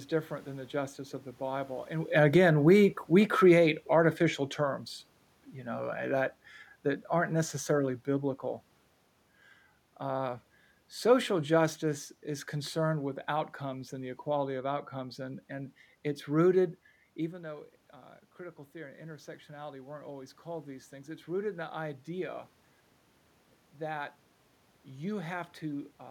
different than the justice of the Bible, and again, we we create artificial terms, you know that that aren't necessarily biblical. Uh, social justice is concerned with outcomes and the equality of outcomes, and, and it's rooted, even though uh, critical theory and intersectionality weren't always called these things, it's rooted in the idea that you have to